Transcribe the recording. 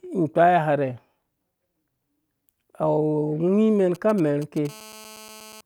inkpai harhe awu awhemɛn ka mɛrhukum